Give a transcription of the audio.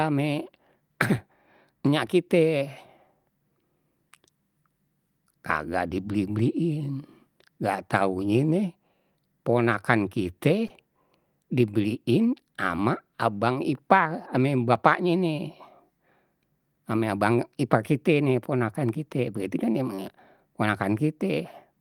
me nyak kite, kagak dibeli beliin nggak taunye nih ponakan kite dibeliin ama abang ipar, ame bapaknye nih ame abang ipar kite nih ponakan kite ponakan kite,